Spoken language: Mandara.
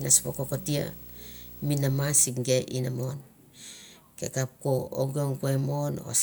agas vakokotia mi nama si kgie enamon ge kap ko onge onge mon or